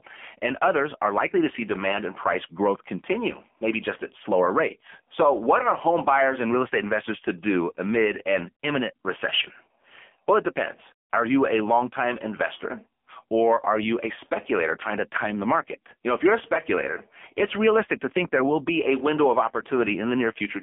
and others are likely to see demand and price growth continue, maybe just at slower rates. So what are home buyers and real estate investors to do amid an imminent recession? Well, it depends. Are you a longtime investor? Or are you a speculator trying to time the market? You know, if you're a speculator, it's realistic to think there will be a window of opportunity in the near future